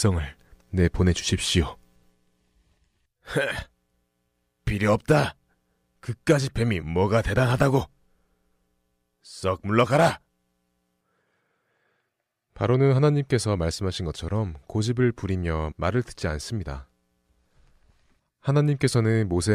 내 보내 주십시오. 필요 없다. 그까지 뱀이 뭐가 대단하다고. 썩 물러가라. 바로는 하나님께서 말씀하신 것처럼 고집을 부리며 말을 듣지 않습니다. 하나님께서는